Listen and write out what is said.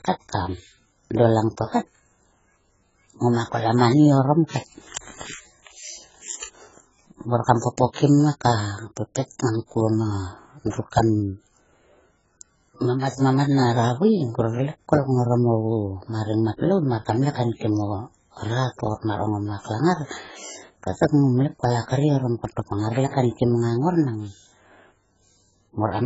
ka do langto kat ngoma kol a mani orom kat. Mor kam popokim heka pepet ngam kuon ma druk kam mamat mamat nera vui ngrar le kol kol ngoram ogu ma rengmat lout mar kam le kaenkun o rat o ormar koma klang ngar. Kotok ngoma kol a kre orom kotok. Ngarle kaenkim ngang ngor nang mor kamle